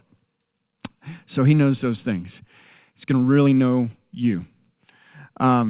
So, He knows those things. It's going to really know you. Um,